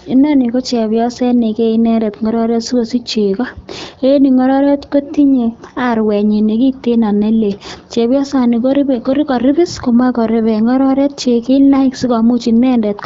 inoni ko chepyoset nekee inenet ngorerek sikosich chego. Ak ingororiet kotinye arwenyin nekiit ak nelel. Chepyosani ko ka ripis sikomech korepe ngororiet kinaik sikomuch inendet